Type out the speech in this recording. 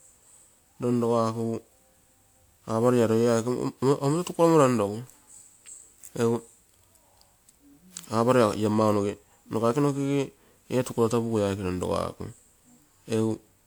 aparo a roi mau noge nokaike nokege ee tukorotopugu ia aike ronrog.